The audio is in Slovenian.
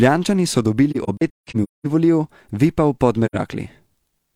Ljubljančani so dobili obe tekmi v Tivoliju, vi pa v Podmežakli.